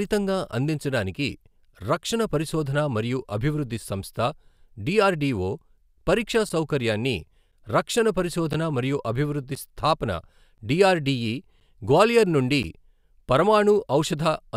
త్వరితంగా అందించడానికి రక్షణ పరిశోధన మరియు అభివృద్ధి సంస్థ డిఆర్డీఓ పరీక్షా సౌకర్యాన్ని రక్షణ పరిశోధన మరియు అభివృద్ధి స్థాపన డిఆర్డిఇ, గ్వాలియర్ నుండి పరమాణు ఔషధ